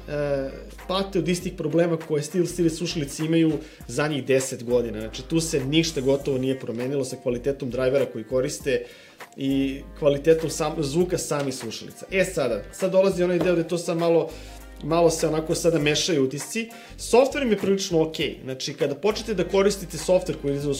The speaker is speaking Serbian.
pate od istih problema koje stil stile slušalice imaju zadnjih 10 godina. Znači, tu se ništa gotovo nije promenilo sa kvalitetom drajvera koji koriste i kvalitetom sam, zvuka sami slušalica. E sada, sad dolazi onaj deo gde to sam malo malo se onako sada mešaju utisci. Softver im je prilično ok. Znači, kada počnete da koristite softver koji ide